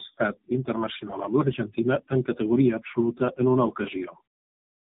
estat internacional amb l'Argentina en categoria absoluta en una ocasió.